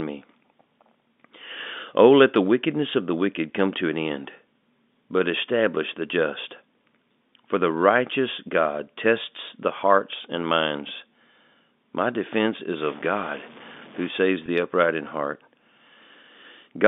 me. O let the wickedness of the wicked come to an end, but establish the just. For the righteous God tests the hearts and minds. My defense is of God, who saves the upright in heart.